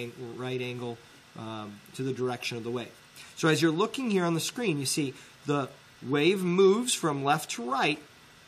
ang right angle um, to the direction of the wave. So as you're looking here on the screen, you see the wave moves from left to right